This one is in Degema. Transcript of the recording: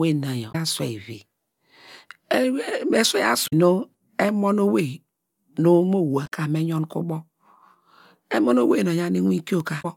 owei na aswei vi ewey me sweiya aswei nu emon owei nu mo wua ka me yon ke ubo emon owei nu oyan inwinkio ka ubo